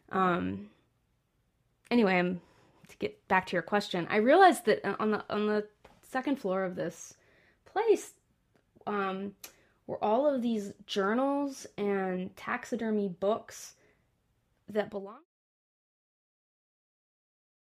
Um, anyway, I'm, um, to get back to your question, I realized that uh, on the on the second floor of this place um, were all of these journals and taxidermy books that belonged to someone in in this